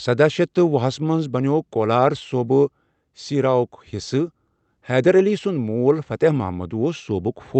سداہ شتھ تہٕ وُہس منٛز بَنیوٛو کولار صوٗبہٕ سیٖراہُک حصہٕ، حیدَر علی سُنٛد مول فَتح مُحمد اوس صوبُک